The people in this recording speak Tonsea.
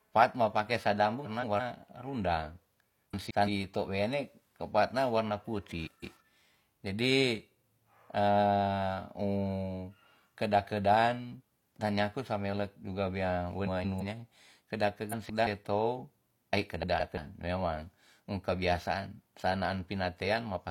paat ma pake sa dambung warna rundang san si tou wene ke paat na warna putik jadi a um kedak kedan tan nyaku sa melek juga wea wenua nyai kedak kedan si tou ai kedak kedan memang um kebiasaan sa naan pina tean ma